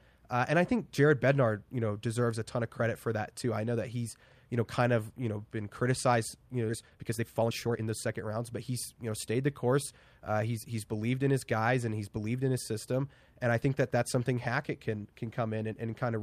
uh, and I think Jared Bednar, you know, deserves a ton of credit for that too. I know that he's, you know, kind of, you know, been criticized, you years because they've fallen short in those second rounds, but he's, you know, stayed the course. Uh, he's he's believed in his guys and he's believed in his system, and I think that that's something Hackett can can come in and, and kind of